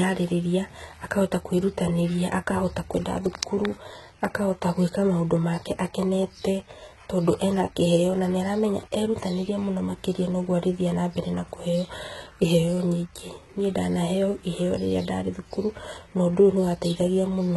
kwĩyarĩria, akahota kwĩrutanĩria, akahota kwenda thukuru, akahota gwĩka maũndũ make akenete, tondũ ena kĩheo, na nĩ aramenya erutanĩria mũno makĩria nogwo arĩthiĩ na mbere na kũheo iheo nyingĩ, niĩ ndanaheo iheo rĩrĩa ndarĩ thukuru, na ũndũ ũyũ nĩ wadeithagia mũno